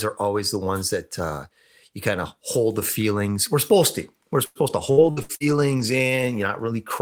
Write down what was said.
are always the ones that uh, you kind of hold the feelings. We're supposed to. We're supposed to hold the feelings in, you not really